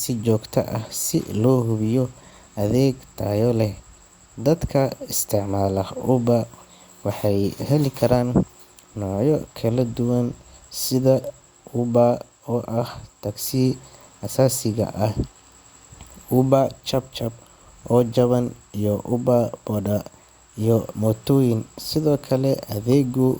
si joogto ah si loo hubiyo adeeg tayo leh. Dadka isticmaala Uber waxay heli karaan noocyo kala duwan sida UberX oo ah adeegga aasaasiga ah, UberChapChap oo jaban, iyo UberBoda oo ah mootooyin. Sidoo kale, adeeggu